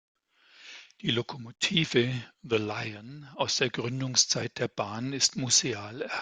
Die Lokomotive The Lion aus der Gründungszeit der Bahn ist museal